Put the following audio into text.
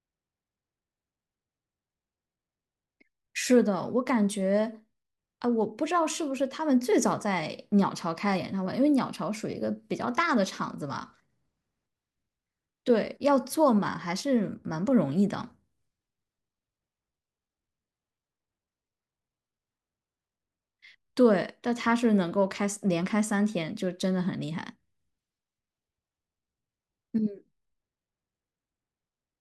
是的，我感觉，啊，我不知道是不是他们最早在鸟巢开的演唱会，因为鸟巢属于一个比较大的场子嘛，对，要坐满还是蛮不容易的。对，但他是能够开连开三天，就真的很厉害。嗯，